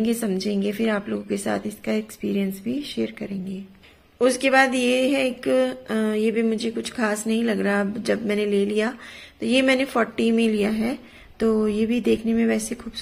समझेंगे फिर आप लोगों के साथ इसका एक्सपीरियंस भी शेयर करेंगे उसके बाद ये है एक ये भी मुझे कुछ खास नहीं लग रहा जब मैंने ले लिया तो ये मैंने फोर्टी में लिया है तो ये भी देखने में वैसे